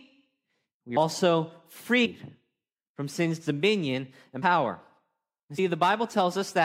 We also freed from sin's dominion and power. You see, the Bible tells us